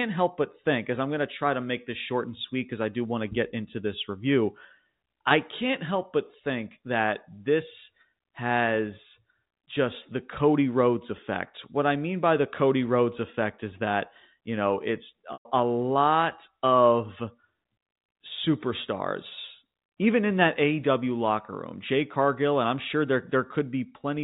help but think, as I'm going to try to make this short and sweet because I do want to get into this review. I can't help but think that this has just the Cody Rhodes effect. What I mean by the Cody Rhodes effect is that, you know, it's a, a lot of superstars, even in that AEW locker room, Jade Cargill, and I'm sure there, there could be plenty